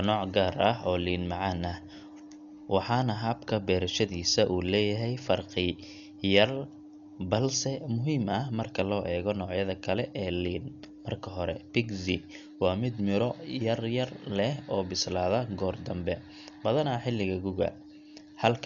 nooc gaar ah oo liin macaan ah, waxaana habka beerashadiisa uu leeyahay farqi yar balse muhiim ah marka loo eego noocyada kale ee liin. Marka hore, Pixie waa mid miro yar-yar leh oo bislaada goor dambe, badanaa xilliga guga, halka